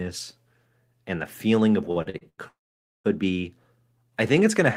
and the feeling of what it could be, I think it's going to